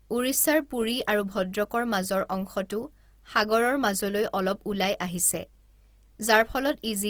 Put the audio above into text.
ওড়িশাৰ পুৰী আৰু ভদ্ৰকৰ মাজৰ অংশটো সাগৰৰ মাজলৈ অলপ ওলাই আহিছে, যাৰ ফলত ই